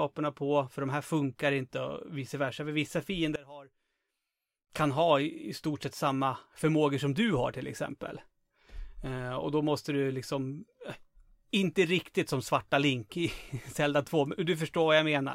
på, för de här funkar inte och vice versa. För vissa fiender har, kan ha i, stort sett samma förmågor som du har till exempel. Uh, och då måste du liksom, eh, inte riktigt som svarta Link i Zelda 2, men du förstår vad jag menar.